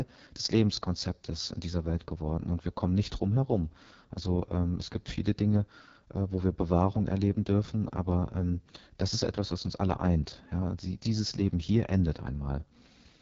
des Lebenskonzeptes in dieser Welt geworden und wir kommen nicht drum herum. Also ähm, es gibt viele Dinge, äh, wo wir Bewahrung erleben dürfen, aber ähm, das ist etwas, was uns alle eint. Ja? Die, dieses Leben hier endet einmal.